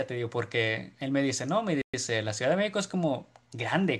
te digo, porque él me dice, no, me dice, la Ciudad de México es como grande,